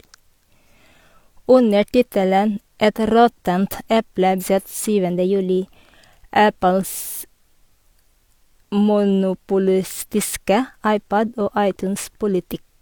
Under tittelen «Et råttent eple» Spigseth 7. juli Apples monopolistiske iPod- og iTunes-politikk.